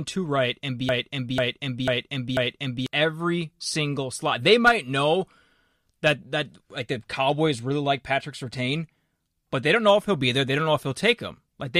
two right and beyond every single slot they might know that that like the cowboys really like patrick Surtain but they don't know if he'll be there. They don't know if he'll take him. Like they